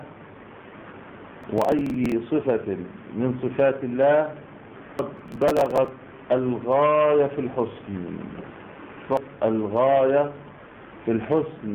وأي صفة من صفات الله بلغت الغاية في الحسن فقد الغاية في الحسن